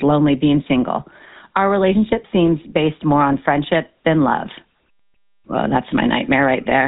lonely being single. Our relationship seems based more on friendship than love. Well, that's my nightmare right there.